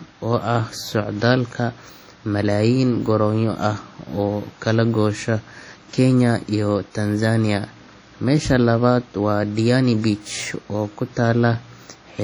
oo ah socdaalka malaayiin goronyo ah oo u kala goosha Kenya iyo Tanzania. Meesha labaad waa Diani Beach, oo ku taalla